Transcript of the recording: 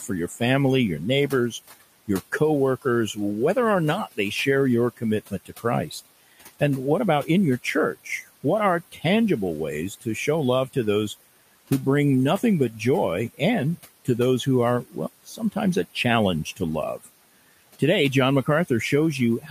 for your family, your neighbors, your coworkers, whether or not they share your commitment to Christ? And what about in your church? What are tangible ways to show love to those who bring nothing but joy and to those who are, well, sometimes a challenge to love? Today, John MacArthur shows you how